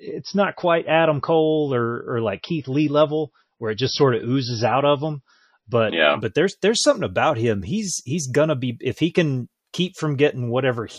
it's not quite Adam Cole or or like Keith Lee level where it just sort of oozes out of him. But yeah. but there's there's something about him. He's he's gonna be if he can keep from getting whatever